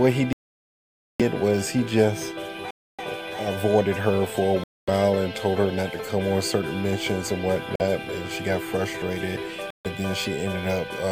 he did was he just avoided her for a while and told her not to come on certain missions and whatnot. And she got frustrated, and then she ended up